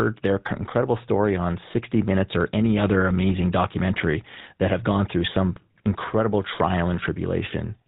their incredible story on 60 Minutes or any other amazing documentary that have gone through some incredible trial and tribulation,